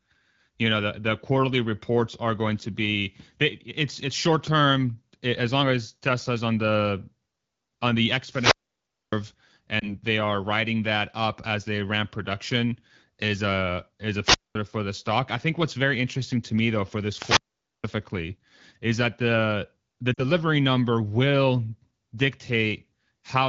you know the, the quarterly reports are going to be they, it's it's short term as long as tesla's on the on the and they are riding that up as they ramp production is a is a positive for the stock. I think what's very interesting to me though for specifically is that the the delivery number will dictate how